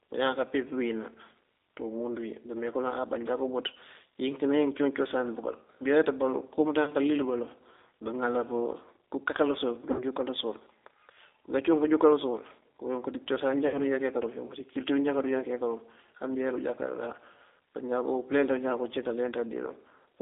Bañaan kape pëwíina ţí umundu wí bëme kaloŋ á banjakú buţ yink náyink cúun cosan búkul. Mbëraţ baloŋ kowu mënţ kalil baloŋ bëŋal përú kakalës wul përu júkalës wul. We cúun pëdu júkalës wul yuŋ dí cosan njá karuŋ yá këyá bërúm, kultur njá karuŋ yá këyá bërúm. Ambeer ujáka banjakú pëleenţ manjakú cí kaleenţa dí